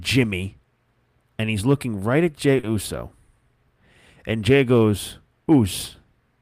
Jimmy. And he's looking right at Jey Uso. And Jey goes, Us.